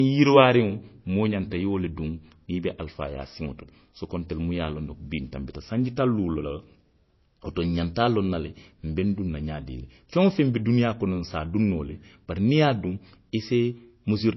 yiriwaariŋo, moo ňanta i ye wo le duŋ, niŋ i be alifaayaa siŋo to soko ntelu munnu ye a loŋ ko bii ntanbita sanji taŋ luulu le la. Woto ňanta loŋ na lenbe nduŋ na ňaadii le. Feŋ woo feŋ be duniyaa kono. nsi a duŋ noo le, bari niŋ i ye a duŋ, i si mosuuri